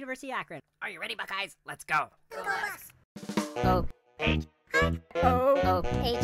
University Akron. Are you ready, Buckeyes? Let's go. Go Bucks!